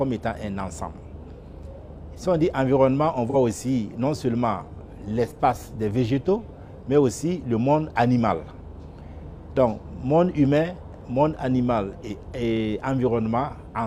comme étant un ensemble si on dit environnement, on voit aussi non seulement l'espace des végétaux, mais aussi le monde animal. Donc, monde humain, monde animal et, environnement